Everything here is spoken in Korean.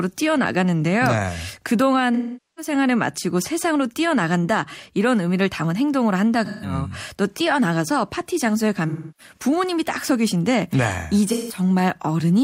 뛰어나가는데요. 네. 그동안에 생활을 마치고 세상으로 뛰어나간다. 이런 의미를 담은 행동을 한다 그래요. 음. 또 뛰어나가서 파티 장소에 가면 부모님이 딱 서 계신데 네. 이제 정말 어른이